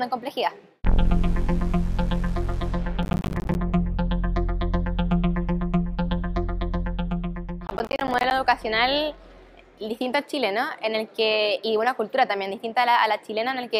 en complejidad. Japón tiene un modelo educacional distinto a Chile, ¿no? En el que, y una cultura también distinta a la, chilena, en el que